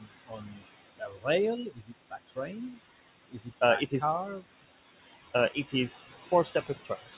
on by rail? Is it by train? Is it uh, by uh, it car? Is, uh, it is four separate trucks.